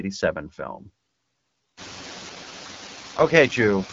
film. Okay, Chu,